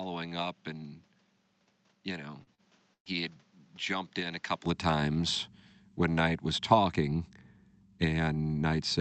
following up, and, you know, he had jumped in a couple of times when Knight was talking, and Knight